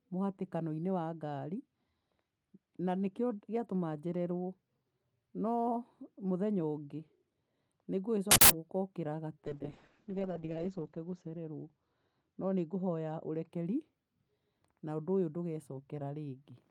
mũhatĩkano-inĩ wa garĩ na nĩ kĩũ giatũma njererwo. No mũthenya ungĩ ningugicoka guũkokĩraga tene nigetha ndigagĩcoke gucererwo. No nĩ nguhũya urakeri na undũ ũyũ ndugecokera rĩngĩ.